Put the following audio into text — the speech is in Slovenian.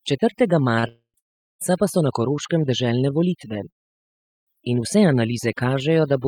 Četrtega marca pa so na Koroškem deželne volitve in vse analize kažejo, da